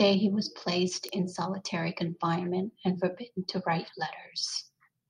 day he was placed in solitary confinement and forbidden to write letters.